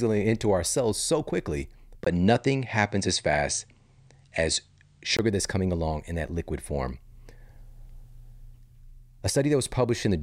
into ourselves so quickly, but nothing happens as fast as sugar that's coming along in that liquid form. A study that was published in the